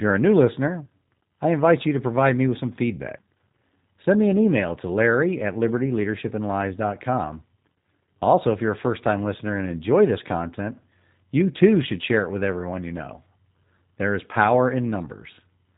you're a new listener, I invite you to provide me with some feedback. Send me an email to larry at libertyleadershipandlies.com. Also, if you're a first time listener and enjoy this content, you too should share it with everyone you know. There is power in numbers.